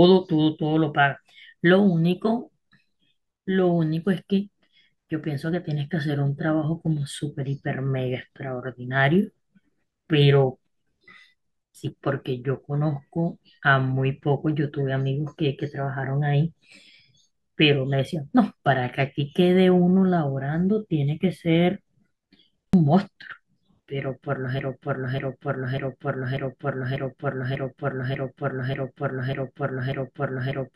todo, todo lo pagan. Lo único, lo único es que Yo pienso que tienes que hacer un trabajo como súper, hiper, mega extraordinario, pero sí, porque yo conozco a muy pocos, yo tuve amigos que, que trabajaron ahí, pero me decían, no, para que aquí quede uno laborando tiene que ser un monstruo, pero por lo